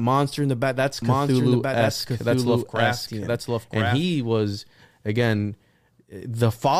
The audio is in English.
monster in the back. That's Cthulhu esque. That's Lovecraftian, and he was again the father